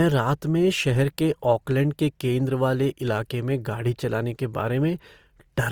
रात में शहर के ओकलैंड के केन्द्र वाले इलाके में गाड़ी चलाने के बारे में डर